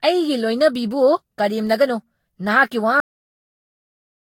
ꯑꯩꯒꯤ ꯂꯣꯏꯅꯕꯤꯕꯨ ꯀꯔꯦꯝꯅꯒꯅꯨ! ꯅꯍꯥꯛꯀꯤ ꯋꯥꯉꯥꯡ ꯉꯥꯡꯉꯨ!